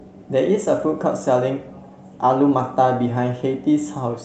there is a food court selling Alu Matar behind Hattie's house